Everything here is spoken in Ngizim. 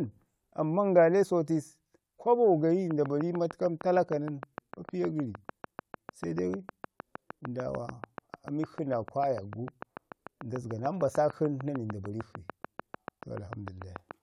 amman ngalte sotai kwabo gayi nda bari matkam talaka nən, papiya gəri se dai ndaawa emik shi naa kwayakgu nda zəga naa mbasak shi nən nda barik shi. to Alhamdulillah.